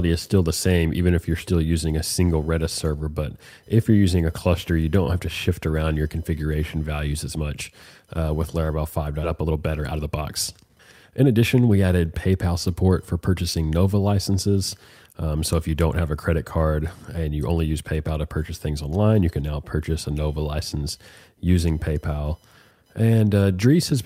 is still the same, even if you're still using a single Redis server. But if you're using a cluster, you don't have to shift around your configuration values as much uh, with Laravel 5.8. up a little better out of the box. In addition, we added PayPal support for purchasing Nova licenses. Um, so if you don't have a credit card and you only use PayPal to purchase things online, you can now purchase a Nova license using PayPal. And uh, Dries has